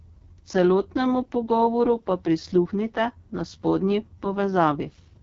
celotnemu pogovoru pa prisluhnite na spodnji povezavi.